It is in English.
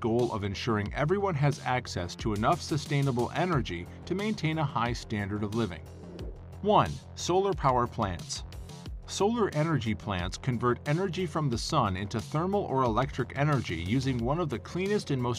goal of ensuring everyone has access to enough sustainable energy to maintain a high standard of living. 1. Solar power plants. Solar energy plants convert energy from the sun into thermal or electric energy using one of the cleanest and most